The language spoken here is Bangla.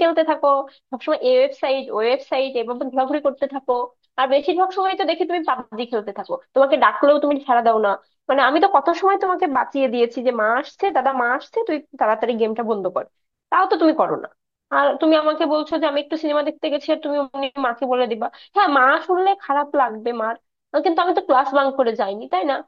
খেলতে থাকো সবসময় এই ওয়েবসাইট ওই ওয়েবসাইট এভাবে ঘোরাঘুরি করতে থাকো আর বেশিরভাগ সময় তো দেখি তুমি পাবজি খেলতে থাকো তোমাকে ডাকলেও তুমি সাড়া দাও না মানে আমি তো কত সময় তোমাকে বাঁচিয়ে দিয়েছি যে মা আসছে দাদা মা আসছে তুই তাড়াতাড়ি গেমটা বন্ধ কর তাও তো তুমি করো না আর তুমি আমাকে বলছো যে আমি একটু সিনেমা দেখতে গেছি আর তুমি অমনি মাকে বলে দিবা হ্যাঁ মা শুনলে খারাপ লাগবে মার আহ কিন্তু আমি তো ক্লাস বাঙ্ক করে যাইনি তাই না